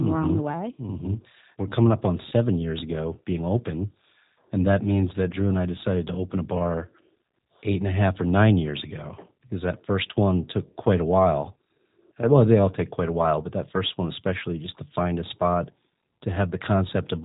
more on the way? Mm-hmm. Mm-hmm. We're coming up on seven years ago being open. And that means that Drew and I decided to open a bar eight and a half or nine years ago because that first one took quite a while. Uh, well, they all take quite a while, but that first one, especially just to find a spot, to have the concept